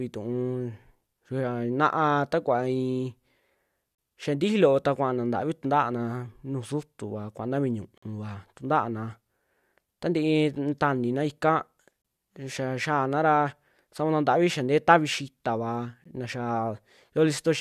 vituu xiaa na'a takuva i'in, xaa ntijii loo ta kuaana ntavi tunta'ana nuju su'utuva, kaana ve'e ñu'uva tuntaana tantii ntaani ika xiaa xia'anara savana ntavi xia ntee tavi xitava, naa xia yoo listo